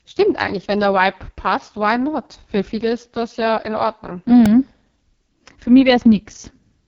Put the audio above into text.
stimmt eigentlich, wenn der Vibe passt, why not? Für viele ist das ja in Ordnung. Mhm. Für mich wäre es nix.